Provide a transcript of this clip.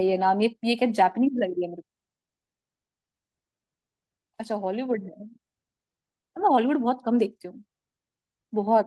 ये नाम ये ये क्या जापानीज लग रही है मेरे को अच्छा हॉलीवुड है मैं हॉलीवुड बहुत कम देखती हूँ बहुत